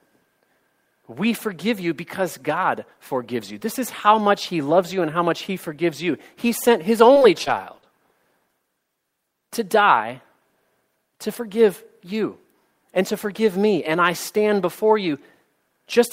We forgive you because God forgives you. This is how much He loves you and how much He forgives you. He sent His only child to die to forgive you and to forgive me. And I stand before you just